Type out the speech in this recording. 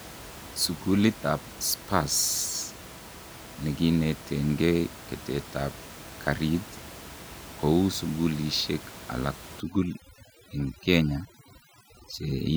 Sugulitab spurs nekinetegen keretab karit kou sugulisiek alak tugul en Kenya